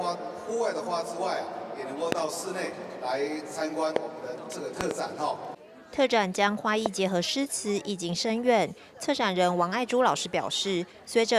花、户外的花之外，也能够到室内来参观我们的这个特展，哈。特展将花艺结合诗词意境深远。策展人王爱珠老师表示，随着